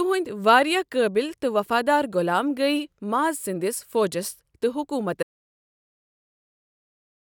تہنٛدۍ واریاہ قٲبل تہٕ وفادار غلام گٔیۍ معز سندِس فوجس تہٕ حکومتس